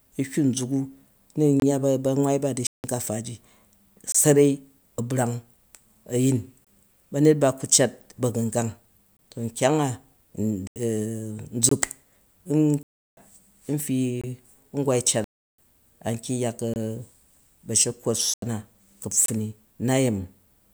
ahywu nʒuk a n na ku brap ə nun yya bamwai ba du shinkafa ji sarai a brang ayin, banyet ba a ku cat bagungang. To nkyang nzuk ncat nfi, n gwai cat an kyang yak bashe kkwot sww na kapffun ni u nayemi